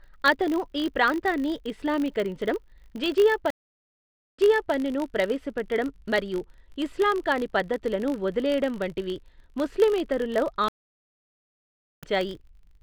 అతను ఈ ప్రాంతాన్ని ఇస్లామీకరించడం, జిజియా పన్నును ప్రవేశపెట్టడం మరియు ఇస్లాం కాని పద్ధతులను వదిలేయడం వంటివి ముస్లిమేతరుల్లో కలిగించాయి.